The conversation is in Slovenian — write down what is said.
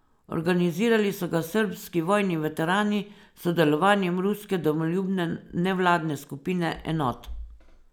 Organizirali so ga srbski vojni veterani s sodelovanjem ruske domoljubne nevladne skupine Enot.